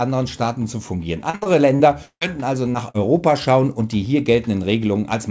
anderen Staaten zu fungieren. Andere Länder könnten also nach Europa schauen und die hier geltenden Regelungen als